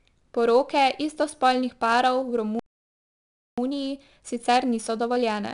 Poroke istospolnih parov v Romuniji sicer niso dovoljene.